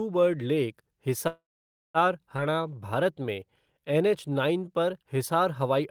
bird lake Hisar, Haryana, Bharat में NH nine पर हिसार हवाई